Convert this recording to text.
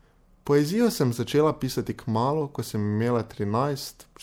Poezijo sem začela pisati kmalu, ko sem imela trinajst,